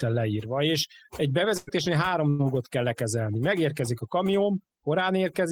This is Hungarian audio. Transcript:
leírva, és egy bevezetésnél három dolgot kell lekezelni. Megérkezik a kamion, korán érkezik,